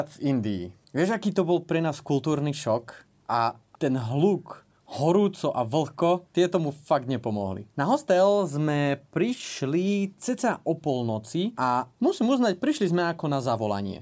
v Indii. Vieš, aký to bol pre nás kultúrny šok? A ten hluk horúco a vlhko, tieto mu fakt nepomohli. Na hostel sme prišli ceca o polnoci a musím uznať, prišli sme ako na zavolanie.